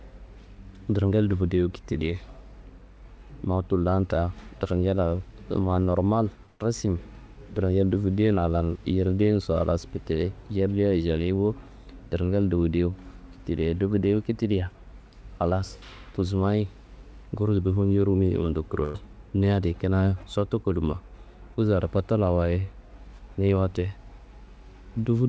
dringel dufu dewu kitilliye, mowu tullan ta dringella ma normal rasmi dringel dufu dewu a lan yer dewunso halas kitilliye yer dewuwa zadeyi bo. Dringel dufu dewu tilye, dufu dewu kitiliya, halas pusmayi gursu dufu n yor uwu- n yor uwu- ndo buroyi. Ni adi kina sottowo koduma pussaro kotula wayi, ni wote dufu